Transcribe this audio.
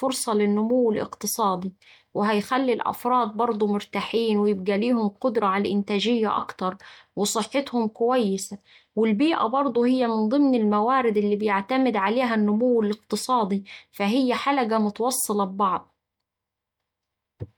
فرصة للنمو الاقتصادي وهيخلي الأفراد برده مرتاحين ويبقا ليهم قدرة على الإنتاجية أكتر وصحتهم كويسة والبيئة برضه هي من ضمن الموارد اللي بيعتمد عليها النمو الاقتصادي، فهي حلقة متوصلة ببعض.